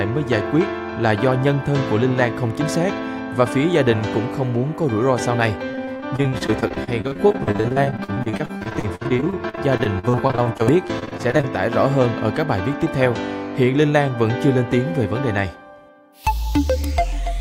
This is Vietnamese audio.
mới giải quyết là do nhân thân của Linh Lan không chính xác và phía gia đình cũng không muốn có rủi ro sau này. Nhưng sự thật hay góc khuất về Linh Lan cũng như các khoản tiền phúng điếu, gia đình Vân Quang Long cho biết sẽ đăng tải rõ hơn ở các bài viết tiếp theo. Hiện Linh Lan vẫn chưa lên tiếng về vấn đề này.